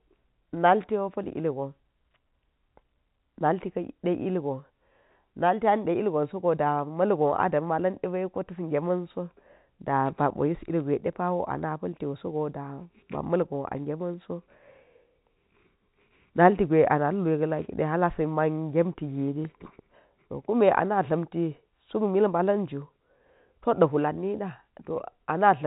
nati wo pa̱l ilgon nalti ke ilgn nalti anide ilgon sago da malgon a dam malan de ta̱s gemin so daba ɓo yis ilgwe depawo ana pal tiwo so go malgon a geman so nalti gwe a nalwu yek lakide hal hal asa man gemtigina to kume ana dlamti suk milba la̱n ju tot a̱ hwula ni da, to a na